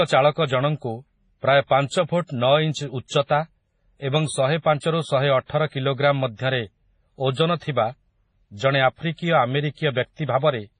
ବନ୍ଧୁକଚାଳକଜଣଙ୍କୁ ପ୍ରାୟ ପାଞ୍ଚ ଫୁଟ୍ ନଅ ଇଞ୍ଚ୍ ଉଚ୍ଚତା ଏବଂ ଶହେପାଞ୍ଚ ରୁ ଶହେଅଠର କିଲୋଗ୍ରାମ୍ ମଧ୍ୟରେ ଓଜନ ଥିବା ଜଣେ ଆଫ୍ରିକୀୟ ଆମେରିକୀୟ ବ୍ୟକ୍ତି ଭାବରେ